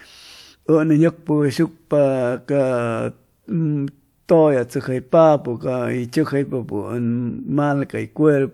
ʉn hʉ nʉcpʉgʉyshucpaca tʉlla tzʉcjaypapʉ cay tzʉcjaypapʉ ʉn mal cay cuerpu